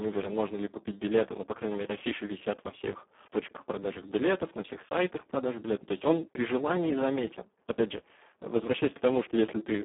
не уверен, можно ли купить билеты, но, по крайней мере, афиши висят во всех точках продажи билетов, на всех сайтах продажи билетов. То есть он при желании заметен. Опять же, возвращаясь к тому, что если ты